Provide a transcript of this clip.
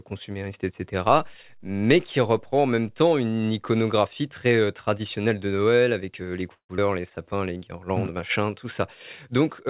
consumériste, etc., mais qui reprend en même temps une iconographie très euh, traditionnelle de Noël, avec euh, les couleurs, les sapins, les guirlandes, mm. machin, tout ça. Donc,